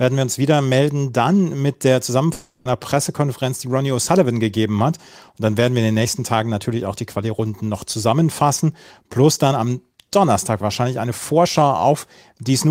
werden wir uns wieder melden, dann mit der Zusammenfassung einer Pressekonferenz, die Ronnie O'Sullivan gegeben hat. Und dann werden wir in den nächsten Tagen natürlich auch die Quali-Runden noch zusammenfassen, plus dann am Donnerstag wahrscheinlich eine Vorschau auf die